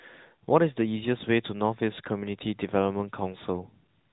what is the easiest way to North East Community Development Council